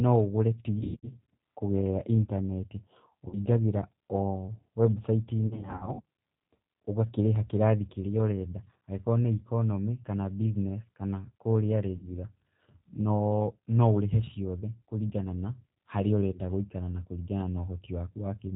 no ũgũre tigiti kũgerera internet, ũingagĩra website yao ũgakĩrĩhainĩ kĩrathi kĩrĩa ũrenda. Angĩkorwo nĩ economy kana business kana kũrĩa regular no ũrĩhe ciothe kũringana na harĩa ũrenda gũikara na kũringana na ũhoti waku wa